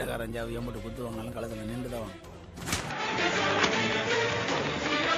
கட்டக்காரஞ்சாவு எம்பிட்டு குத்துவாங்கலாம் களத்தில் நின்று தான்